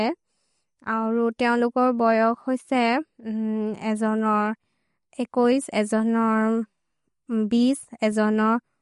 औ रोतेअन् लुकर् बोय होइ से, एजोन एकोइस्, एजोन बिस्, एजोन